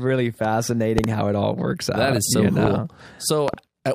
really fascinating how it all works out. That is so cool. Know? So, at